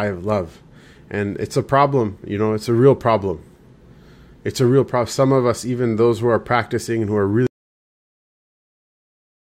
of love and it's a problem you know it's a real problem it's a real problem some of us even those who are practicing and who are really